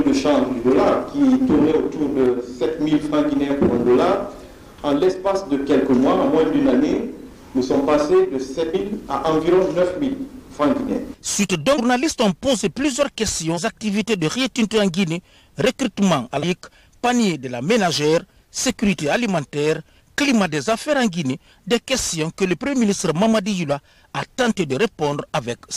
de change du dollar, qui tournait autour de 7000 francs guinéens pour un dollar, en l'espace de quelques mois, en moins d'une année, nous sommes passés de 7000 à environ 9000. Suite donc journalistes ont posé plusieurs questions aux activités de Rietinto en Guinée, recrutement à la publique, panier de la ménagère, sécurité alimentaire, climat des affaires en Guinée, des questions que le Premier ministre Mamadi Yula a tenté de répondre avec